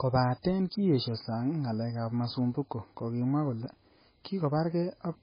Kobaten kiiyesho Sang ngalek ab Masumbuko, kokimwa kole kekobarge ak